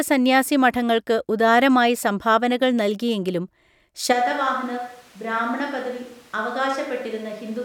ബുദ്ധസന്യാസിമഠങ്ങൾക്ക് ഉദാരമായി സംഭാവനകൾ നൽകിയെങ്കിലും ശതവാഹനർ, ബ്രാഹ്മണ പദവി അവകാശപ്പെട്ടിരുന്ന